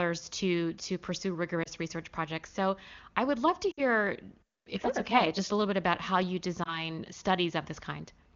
to to pursue rigorous research projects. So, I would love to hear if that's okay, just a little bit about how you design studies of this kind.